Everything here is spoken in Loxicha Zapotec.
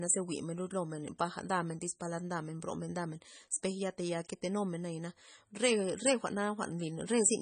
ze jwi'men lomen paja ndames tyz palan nda men tyz bromen ndames espej ya taya ketenumen nayana re- re jwa'na zyn